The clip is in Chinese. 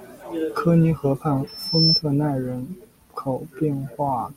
科尼河畔丰特奈人口变化